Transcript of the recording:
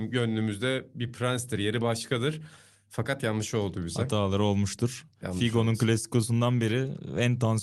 gönlümüzde bir prensdir, yeri başkadır. Fakat yanlış oldu bize. Hataları olmuştur. Yanlış Figo'nun klasikosundan beri en tansiyonu